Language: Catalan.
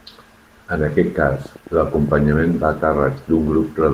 En aquest cas, l'acompanyament va a càrrec d'un grup